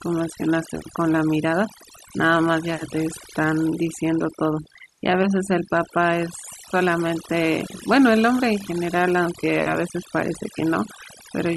tú mencionaste con la mirada, nada más ya te están diciendo todo. Y a veces el papá es solamente, bueno, el hombre en general, aunque a veces parece que no, pero